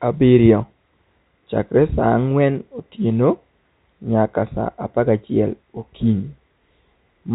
abirio chakre saa ang'wen otieno nyaka saa apagachiel okinyi